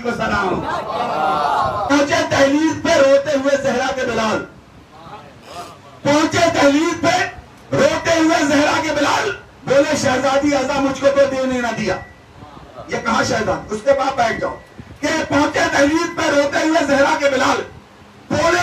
को सलाम पहुंचे दहलीज पे रोते हुए जहरा के बिलाल पहुंचे दहलीज पे रोते हुए जहरा के बिलाल बोले शहजादी आजा मुझको तो देने ना दिया ये कहा शहजाद उसके बाद बैठ जाओ के पहुंचे दहलीज पे रोते हुए जहरा के बिलाल बोले